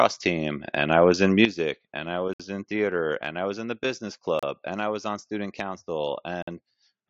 team, and I was in music, and I was in theater, and I was in the business club, and I was on student council, and